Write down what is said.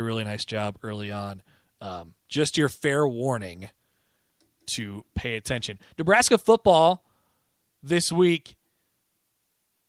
really nice job early on. Um, just your fair warning to pay attention. Nebraska football this week,